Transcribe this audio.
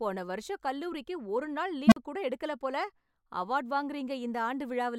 போன வருஷம் கல்லூரிக்கு ஒரு நாள் லீவு கூட எடுக்கல போல. அவார்ட் வாங்குறீங்க இந்த ஆண்டு விழால.